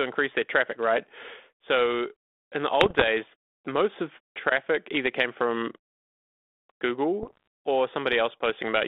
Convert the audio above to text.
increase their traffic, right? So in the old days, most of traffic either came from Google or somebody else posting about